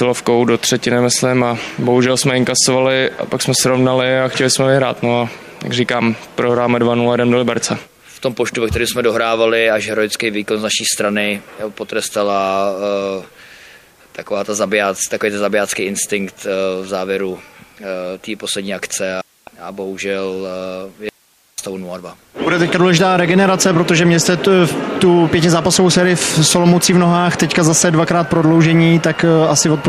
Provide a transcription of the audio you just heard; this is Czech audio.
přesilovkou do třetiny, myslím, a bohužel jsme inkasovali a pak jsme srovnali a chtěli jsme vyhrát. No a jak říkám, prohráme 2-0 jdem do Liberce. V tom poštu, který jsme dohrávali, až heroický výkon z naší strany potrestala uh taková ta zabijác, takový ten zabijácký instinkt eh, v závěru eh, té poslední akce a a bohužel eh, stavu 0-2. Bude teďka důležitá regenerace, protože měste tu, tu pěti zápasovou sérii v Solomoucí v nohách, teďka zase dvakrát prodloužení, tak eh, asi